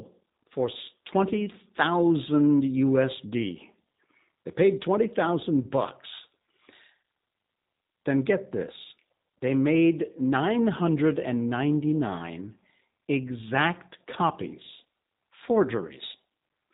for 20,000 USD. They paid 20,000 bucks. Then get this. They made 999 exact copies, forgeries,